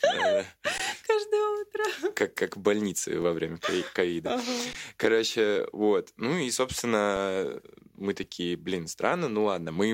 каждое утро. Как, как в больнице во время ковида. Короче, вот. Ну и, собственно, мы такие, блин, странно, ну ладно. Мы